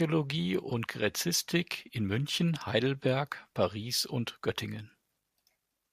Archäologie und Gräzistik in München, Heidelberg, Paris und Göttingen.